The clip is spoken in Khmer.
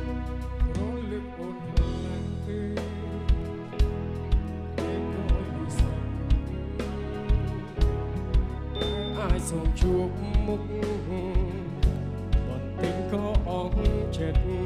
សូមជួបមុខបន្តិចក៏អស់ចិត្ត